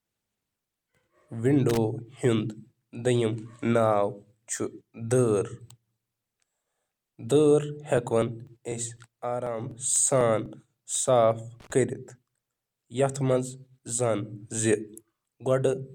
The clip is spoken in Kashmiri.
وینڈو صحیح پأٹھ صاف کرنْہ باپت، توہیہ ہیکیو کْرتھ: گردِ ہٹٲوِو، حَلَس سۭتۍ واش کٔرِو،